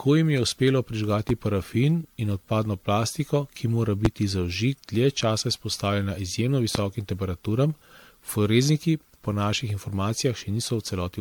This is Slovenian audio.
jim je uspelo prižgati parafin in odpadno plastiko, ki mora biti za vžig dlje časa izpostavljena izjemno visokim temperaturam, forenziki po naših informacijah še niso v celoti